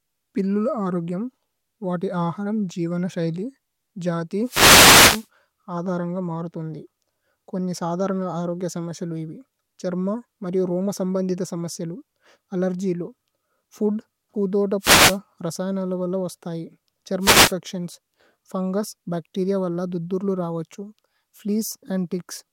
പില്ലരഗിഉമ്, വാദി അഹരമ്, ജിവന് ശൈലി, ജതി, വേയസമ്, അദരന്ഗ മരതന്ദി। സരമ മരിഅമ് രോമ സമബനദിദ സമസിലയമ്, അലരജിലയമ്, ഫുന്ദ്, ഫന്ദോതപോഗ രസയനലവലല വസഥൈ, സര്മ ഇമ്ഫ്